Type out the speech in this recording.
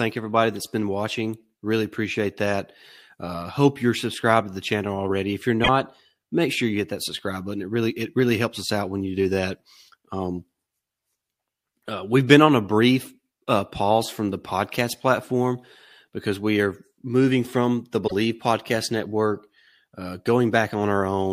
thank everybody that's been watching. Really appreciate that. Uh, hope you're subscribed to the channel already. If you're not, make sure you hit that subscribe button. It really it really helps us out when you do that. Um, uh, we've been on a brief uh, pause from the podcast platform because we are moving from the Believe Podcast Network, uh, going back on our own